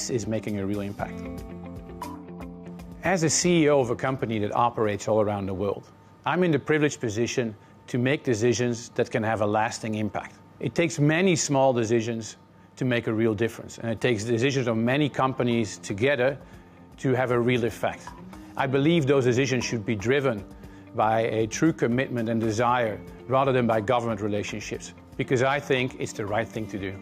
is making a real impact. As a CEO of a company that operates all around the world, I'm in the privileged position to make decisions that can have a lasting impact. It takes many small decisions to make a real difference, and it takes decisions of many companies together to have a real effect. I believe those decisions should be driven by a true commitment and desire rather than by government relationships, because I think it's the right thing to do.